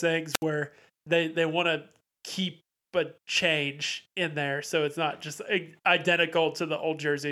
things where they they want to keep a change in there, so it's not just identical to the old jerseys.